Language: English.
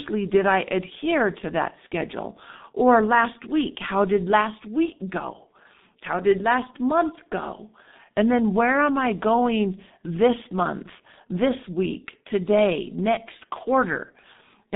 did I adhere to that schedule? Or last week, how did last week go? How did last month go? And then where am I going this month, this week, today, next quarter?